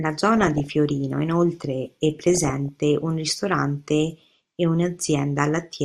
Nella zona di Fiorino inoltre è presente un Ristorante e un'azienda lattiero